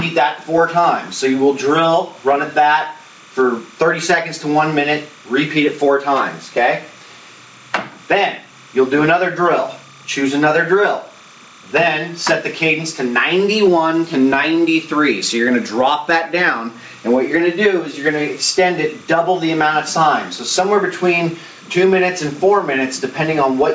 that four times. So you will drill, run at that for 30 seconds to one minute, Repeat it four times, okay? Then you'll do another drill. Choose another drill. Then set the cadence to 91 to 93. So you're going to drop that down. And what you're going to do is you're going to extend it double the amount of time. So somewhere between two minutes and four minutes, depending on what